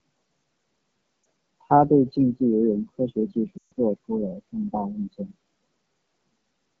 他对竞技游泳科学技术做出了重大贡献。